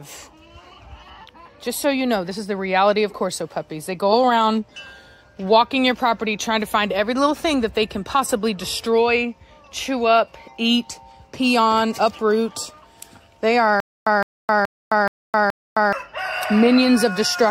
Just so you know, this is the reality of Corso puppies. They go around walking your property trying to find every little thing that they can possibly destroy, chew up, eat, pee on, uproot. They are minions of